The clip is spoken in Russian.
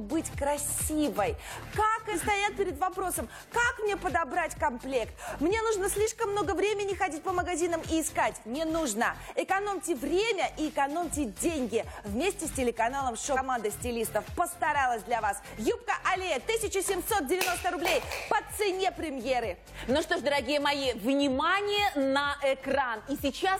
быть красивой. Как стоят перед вопросом, как мне подобрать комплект? Мне нужно слишком много времени ходить по магазинам и искать. Не нужно. Экономьте время и экономьте деньги. Вместе с телеканалом Shopping команда стилистов постаралась для вас. Юбка Аллея 1790 рублей по цене премьеры. Ну что ж, дорогие мои, внимание на это экран. И сейчас